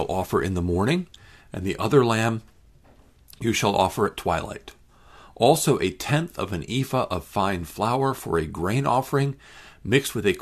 offer in the morning, and the other lamb you shall offer at twilight. Also, a tenth of an ephah of fine flour for a grain offering, mixed with a